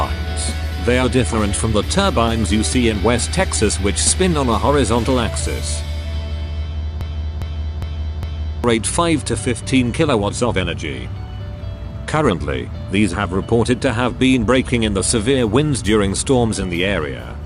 turbines. They are different from the turbines you see in West Texas which spin on a horizontal axis. generate 5 to 15 kilowatts of energy. Currently, these have reported to have been breaking in the severe winds during storms in the area.